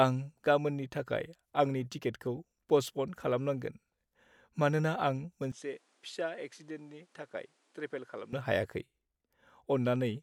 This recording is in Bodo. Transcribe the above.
आं गामोननि थाखाय आंनि टिकेटखौ पस्टप'न खालामनांगोन, मानोना आं मोनसे फिसा एक्सिडेन्टनि थाखाय ट्रेभेल खालामनो हायाखै। अन्नानै